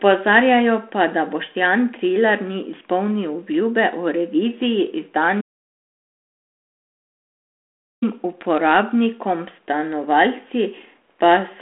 Opozarjajo pa, da Boštjan Trilar ni izpolnil obljube o reviziji izdanih uporabnikom, stanovalci pa